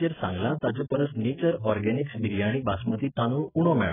सांगलां ताचेपरस nature organics biryani basmati तांदूळ उणो मेळ्ळा.